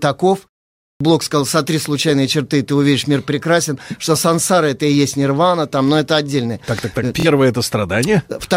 таков. Блок сказал, сотри случайные черты, и ты увидишь, мир прекрасен, что сансара это и есть нирвана, там, но это отдельное. Так, так, так. Э, Первое это страдание. Э,